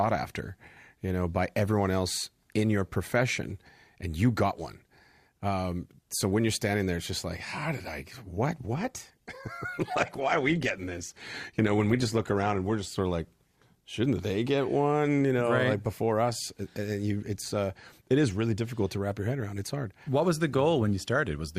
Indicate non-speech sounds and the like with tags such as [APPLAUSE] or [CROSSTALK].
after, you know, by everyone else in your profession, and you got one. Um, so when you're standing there, it's just like, how did I? What? What? [LAUGHS] like, why are we getting this? You know, when we just look around and we're just sort of like, shouldn't they get one? You know, right. like before us. Uh, uh, it's uh, it is really difficult to wrap your head around. It's hard. What was the goal when you started? Was the